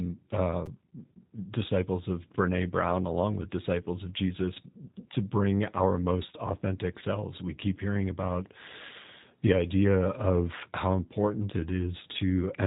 uh, disciples of Brene Brown along with disciples of Jesus to bring our most authentic selves. We keep hearing about the idea of how important it is to